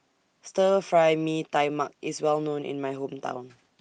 Stir Fry Mee Tai Mak IS Well known in My Hometown